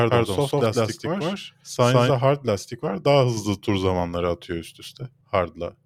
Pardon soft lastik var. Sainz'da hard lastik var. Daha hızlı tur zamanları atıyor üst üste hardla